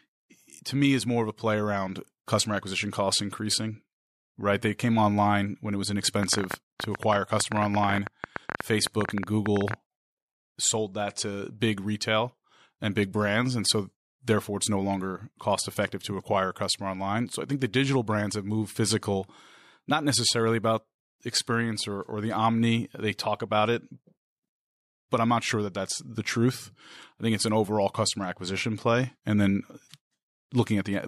to me is more of a play around customer acquisition costs increasing right they came online when it was inexpensive to acquire a customer online facebook and google sold that to big retail and big brands and so therefore it's no longer cost effective to acquire a customer online so i think the digital brands have moved physical not necessarily about experience or, or the omni they talk about it but I'm not sure that that's the truth. I think it's an overall customer acquisition play, and then looking at the